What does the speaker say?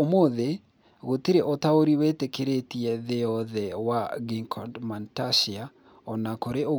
ũmũthĩ, gũtirĩ ũtaũri wĩtĩkĩrĩkĩte thĩ yothe wa gigantomastia; o na kũrĩ